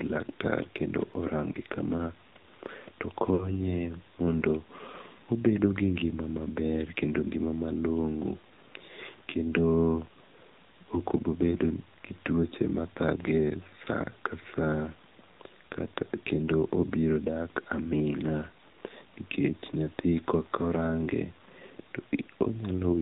laktar kendo orange kama to konye mondo obedo gi ngima maber kendo ngima malong'o. Okmobi bedom gi tuo machande kendo obiro dak aming'a